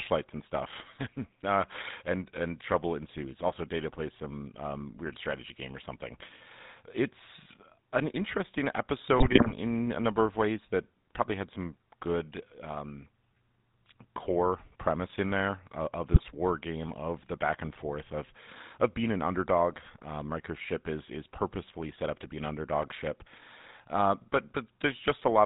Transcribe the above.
flashlights and stuff, uh, and and trouble ensues. Also, Data plays some um, weird strategy game or something. It's an interesting episode in in a number of ways that probably had some good um, core premise in there uh, of this war game of the back and forth of of being an underdog. Um, Riker's ship is is purposefully set up to be an underdog ship. Uh, but but there's just a lot